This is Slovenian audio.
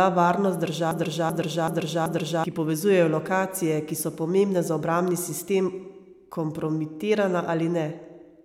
varnost države ki povezujejo lokacije, ki so pomembne za obrambni sistem, kompromitirana ali ne?